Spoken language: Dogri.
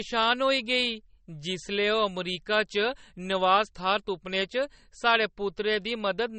परेशान होई गेई जिसलै ओह् अमरीका च नवास-थाह्‌र तुप्पने च साढ़े पुत्तरै दी मदद